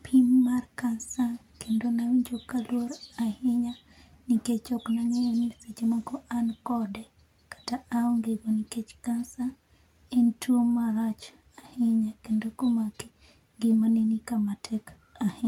pim mar kansa kendo nawinjo ka ber ahinya kendo ne ok nang'eyo ni seche moko an kode kata aonge go nikech kansa en tuo marach ahinya kendo komaki ngima ni nikama tek